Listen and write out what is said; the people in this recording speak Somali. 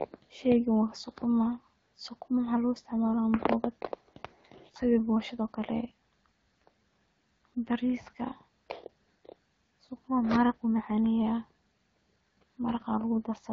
Sheygan wa sukuma, sukuma waxa luguisticmala ambogada boshado kale, bariska. Sukuma maraya ayu macaneya maraqa lugudarsada